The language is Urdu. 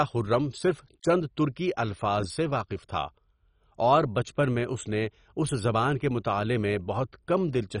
خرم صرف چند ترکی الفاظ سے واقف تھا اور بچپن میں اس نے اس زبان کے مطالعہ میں بہت کم دل